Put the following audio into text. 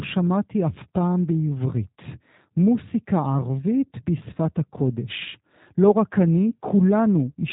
שמעתי אף פעם בעברית. מוסיקה ערבית בשפת הקודש. לא רק אני, כולנו